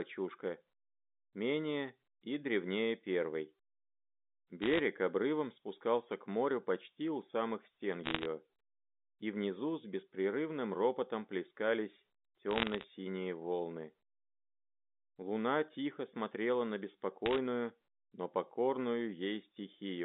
лачушка, менее и древнее первой. Берег обрывом спускался к морю почти у самых стен ее, и внизу с беспрерывным ропотом плескались темно-синие волны. Луна тихо смотрела на беспокойную, но покорную ей стихию,